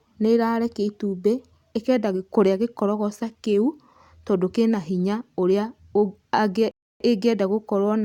nĩ ĩrarekia itumbĩ, ĩkenda kũria gĩkorogoca kĩu, tondũ kĩ na hinya ũrĩa ĩngĩenda gũkorwo